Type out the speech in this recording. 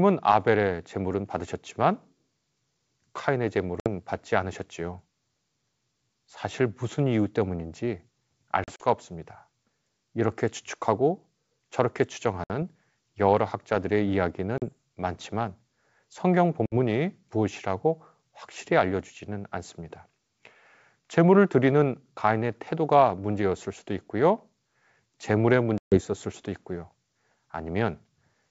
아벨의 재물은 받으셨지만 카인의 재물은 받지 않으셨지요. 사실 무슨 이유 때문인지 알 수가 없습니다. 이렇게 추측하고 저렇게 추정하는 여러 학자들의 이야기는 많지만 성경 본문이 무엇이라고 확실히 알려주지는 않습니다. 재물을 드리는 가인의 태도가 문제였을 수도 있고요. 재물에 문제가 있었을 수도 있고요. 아니면